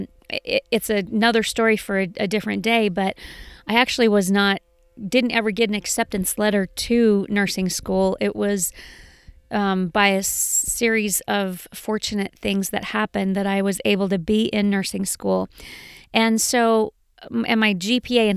it's another story for a, different day, but I actually was not didn't ever get an acceptance letter to nursing school. It was um, by a series of fortunate things that happened that I was able to be in nursing school. And so, um, and my GPA in